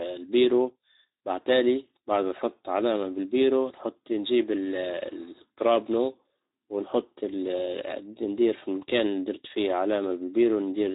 بالبيرو بعتادى بعد ما نحط علامة بالبيرو نحط- نجيب الـ- الترابنو ونحط الدندير في مكان درت فيه علامة بالبيرو وندير